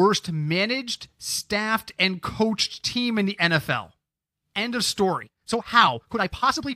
worst managed, staffed, and coached team in the NFL. End of story. So, how could I possibly